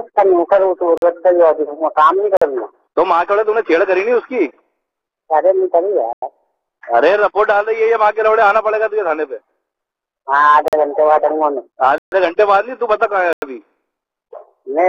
उसका नौकर तो काम नहीं करना तो माँ के तुमने छेड़ करी नहीं उसकी अरे निकलेगा अरे रिपोर्ट डाल रही है ये आगे रोड़े आना पड़ेगा तुझे थाने पे हाँ आधे घंटे बाद आऊंगा आधे घंटे बाद नहीं तू बता कहाँ है अभी मैं